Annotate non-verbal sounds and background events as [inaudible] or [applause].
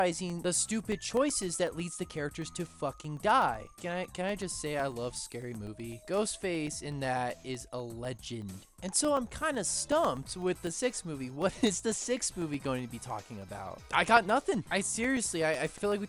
the stupid choices that leads the characters to fucking die. Can I can I just say I love Scary Movie? Ghostface in that is a legend and so I'm kind of stumped with the sixth movie. [laughs] What is the sixth movie going to be talking about? I got nothing. I seriously, I, I feel like we